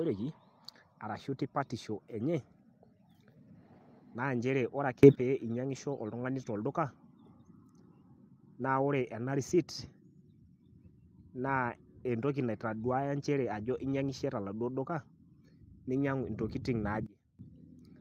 arashu tipatisho enye naa nche ore ake pee inyiangisho oltungani tolduka naa ore ena receipt naa entoki naitaduaya nchere inyiangishe toladuo duka , ninyiangu intokitin naaje,